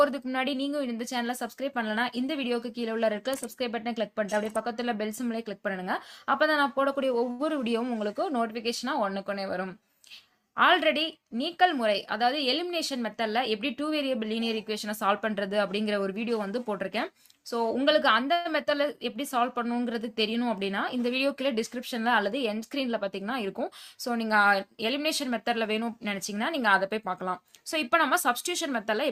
போகிறதுக்கு முன்னாடி நீங்கள் இந்த சேனலை சப்ஸ்கிரைப் பண்ணலனா இந்த வீடியோக்கு கீழே உள்ள இருக்க சப்ஸ்கிரைப் பட்டனை கிளிக் பண்ணிட்டு அப்படியே பக்கத்தில் பெல் சிம்லேயே கிளிக் பண்ணுங்கள் அப்போ தான் நான் போடக்கூடிய ஒவ்வொரு வீடியோவும் உங்களுக்கு நோட்டிஃபிகேஷனாக ஒன்றுக்குன்னே வரும் ஆல்ரெடி நீக்கல் முறை அதாவது எலிமினேஷன் மெத்தடில் எப்படி டூ வேரியபிள் லீனியர் இக்குவேஷனை சால்வ் பண்ணுறது அப்படிங்கிற ஒரு வீடியோ வந்து போட்டிருக்கேன் ஸோ உங்களுக்கு அந்த மெத்தடில் எப்படி சால்வ் பண்ணணுங்கிறது தெரியணும் அப்படின்னா இந்த வீடியோ கீழே டிஸ்கிரிப்ஷனில் அல்லது என் ஸ்க்ரீனில் பார்த்தீங்கன்னா இருக்கும் ஸோ நீங்கள் எலிமினேஷன் மெத்தடில் வேணும் நினச்சிங்கன்னா நீங்கள் அதை போய் பார்க்கலாம் ஸோ இப்போ நம்ம சப்ஸ்டியூஷன் மெத்தடில்